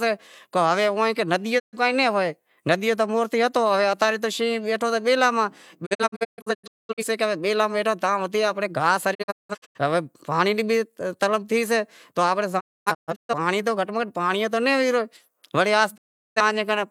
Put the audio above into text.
سئے ہوے ندیئے کہیں نیں ہوئے ۔ ندیئے تو موہر تی ہتو ہوے شینہں بیٹھو سئے بیلاں ماہ۔ بیلاں ماہ بیٹھو سئے چلو ٹھیک سئے ہوے بیلاں ماہ بیٹھو سے تو امیں گاہ سرے آساں۔ پانڑی ری بی طلب تھی سئے۔ ہوے زائیں تو گھٹ میں گھٹ پانڑی تو نئیں آوی رہیو، پسے آہستے زائے